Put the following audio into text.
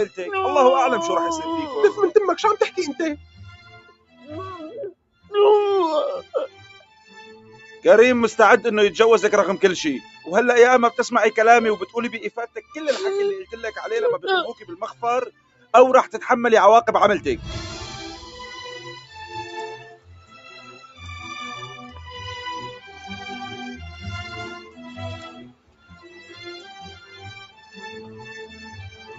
عائلتك الله أعلم شو رح يصير فيكم دف من تمك شو عم تحكي أنت كريم مستعد انه يتجوزك رغم كل شيء وهلا يا اما بتسمعي كلامي وبتقولي بافادتك كل الحكي اللي قلت لك عليه لما بيطلبوكي بالمخفر او رح تتحملي عواقب عملتك